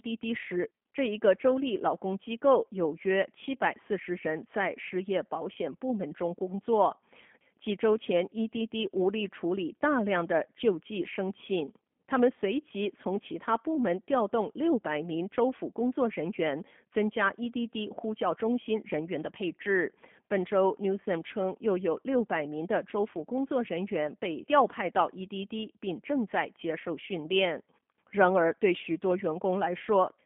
EDD 时，这一个州立劳工机构有约七百四十人在失业保险部门中工作。几周前，EDD 无力处理大量的救济申请。他们随即从其他部门调动六百名州府工作人员，增加 EDD 呼叫中心人员的配置。本周，Newsom 称又有六百名的州府工作人员被调派到 EDD，并正在接受训练。然而，对许多员工来说，